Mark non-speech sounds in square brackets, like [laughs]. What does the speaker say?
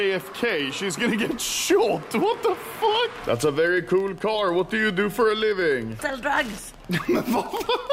JFK? She's gonna get shot. What the fuck? That's a very cool car. What do you do for a living? Sell drugs. [laughs] [laughs]